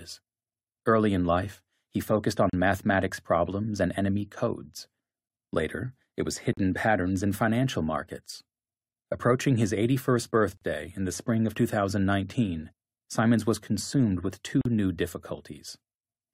Early in life, he focused on mathematics problems and enemy codes. Later, it was hidden patterns in financial markets. Approaching his 81st birthday in the spring of 2019, Simons was consumed with two new difficulties,